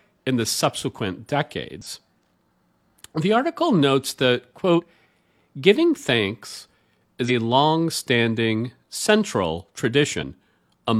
in the subsequent decades. The article notes that, quote, giving thanks is a long standing central tradition